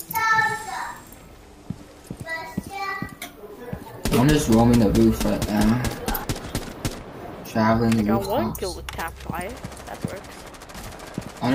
I'm just roaming the roof right now. Um, traveling the roof. I one kill with tap fire. That works. I